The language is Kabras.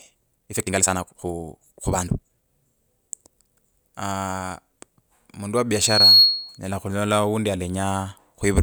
effect ingali sana khu khuvunda, aaah mundu wa biashara onyela khunyola oundi alenyanga khuivira